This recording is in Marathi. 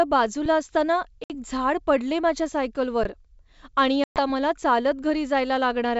बाजूला असताना एक झाड पडले माझ्या सायकलवर, आणि आता मला चालत घरी जायला लागणार